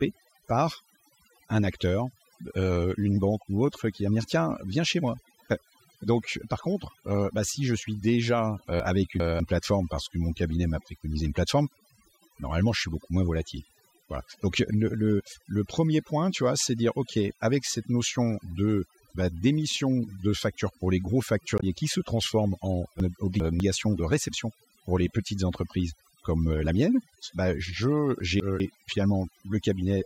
par un acteur, euh, une banque ou autre, qui va me dire tiens, viens chez moi. Donc, par contre, euh, bah, si je suis déjà euh, avec une plateforme parce que mon cabinet m'a préconisé une plateforme, normalement, je suis beaucoup moins volatile. Voilà. Donc, le, le, premier point, tu vois, c'est dire ok, avec cette notion de bah, d'émission de facture pour les gros facturiers qui se transforment en obligation de réception pour les petites entreprises comme euh, la mienne, bah, je euh, j'ai finalement le cabinet